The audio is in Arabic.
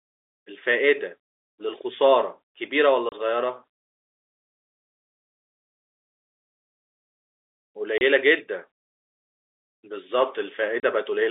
الفائده للخساره كبيره ولا صغيره قليله جدا بالظبط الفائده بقت قليله